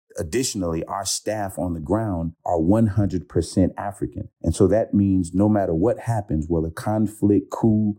Additionally, our staff on the ground are 100% African. And so that means no matter what happens, whether conflict, coup,